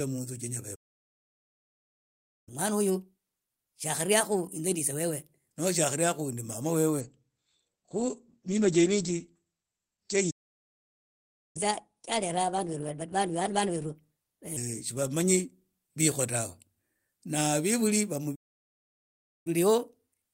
munzu uchenya mwana uyu tsia akhalola khu inze ni ise wewe noho tsia akhalola khu inze ndi mama wewe khu mima jene hiji jaiza yarera bandu berhu bsndu berhu tsibamanyi biko tawe na bibuli ba mukhili ho